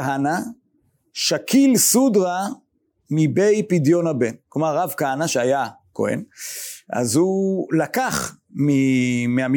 כהנא, שקיל סודרה מבי פדיון הבן. כלומר, רב כהנא שהיה כהן, אז הוא לקח מ-